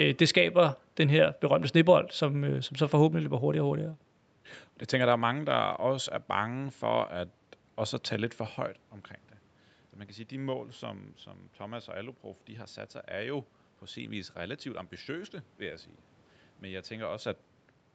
øh, det skaber den her berømte snibbold, som, øh, som så forhåbentlig løber hurtigere og hurtigere. Det tænker, der er mange, der også er bange for, at og så tage lidt for højt omkring det. Altså man kan sige, at de mål, som, som Thomas og Alloprof de har sat sig, er jo på sin vis relativt ambitiøse, vil jeg sige. Men jeg tænker også, at